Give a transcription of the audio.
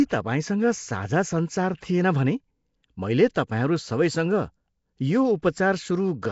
तपाईँसँग साझा सञ्चार थिएन भने मैले तपाईँहरू सबैसँग यो उपचार सुरु